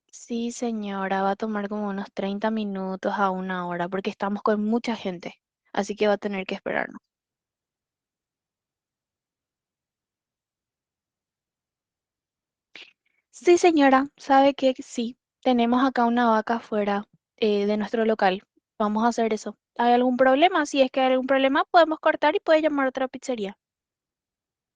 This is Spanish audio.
Sí, señora, va a tomar como unos 30 minutos a una hora porque estamos con mucha gente, así que va a tener que esperar. Sí, señora, sabe que sí, tenemos acá una vaca fuera eh, de nuestro local. Vamos a hacer eso. ¿Hay algún problema? Si es que hay algún problema, podemos cortar y puede llamar a otra pizzería.